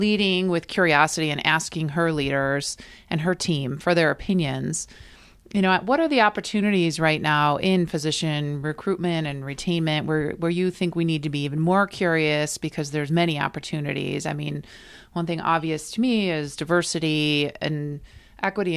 leading with curiosity and asking her leaders and her team for their opinions. You know, what are the opportunities right now in physician recruitment and retainment where where you think we need to be even more curious because there's many opportunities. I mean, one thing obvious to me is diversity and equity